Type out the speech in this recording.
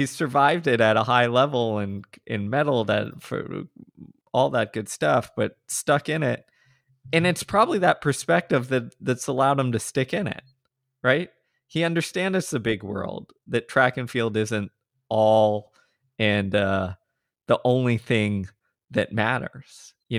survived it at a high level and in metal that for all that good stuff, but stuck in it. And it's probably that perspective that that's allowed him to stick in it, right? He understands it's a big world that track and field isn't all and uh, the only thing that matters you